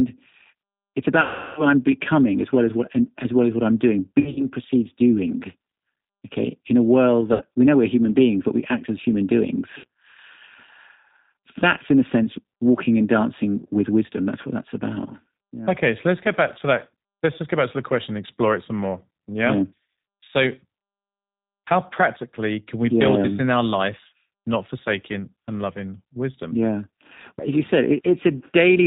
it's about I'm becoming as well as what and as well as what I'm doing. Being precedes doing. Okay, in a world that we know we're human beings, but we act as human doings. That's in a sense walking and dancing with wisdom. That's what that's about. Yeah. Okay, so let's go back to that. Let's just go back to the question and explore it some more. Yeah. yeah. So, how practically can we yeah. build this in our life not forsaking and loving wisdom. Yeah. As you said, it, it's a daily